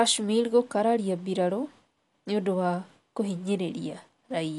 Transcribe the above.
Kashmir gũkararia mbirarū nĩ ũndũ wa kũhinyĩrĩria raiya